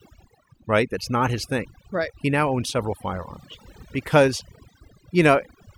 right? That's not his thing. Right. He now owns several firearms because, you know,